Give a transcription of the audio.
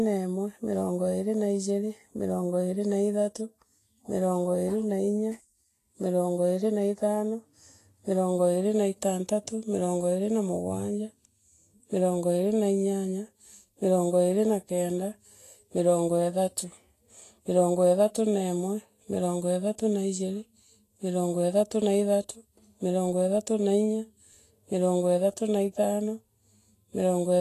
na imwe, mirongo iiri na iyiri, mirongo iiri na ithatu, mirango iiri na inya, mirango iiri na ithano, mirango iiri na itantu, mirongo iiri na mugwanja, mirango iiri na inyanya, mirango iiri na kenda, mirango ithatu mirango ihatu na imwe, mirango ithatu na injiri, mirango ithatu na ithatu, mirango thatu na inyasi mirangi ithatu na ithano mirongo